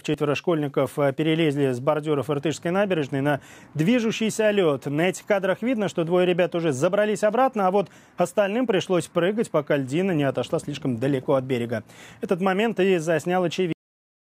четверо школьников э, перелезли с бордюров Иртышской набережной на движущийся лед. На этих кадрах видно, что двое ребят уже забрались обратно, а вот остальным пришлось прыгать, пока льдина не отошла слишком далеко от берега. Этот момент и заснял очевидец. Подросткам